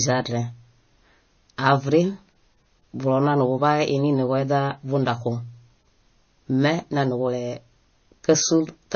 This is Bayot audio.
eĵardẽ. Avril, bulonanuḃuḃale iininuġueźaa bundaku. Me naniġulee kásol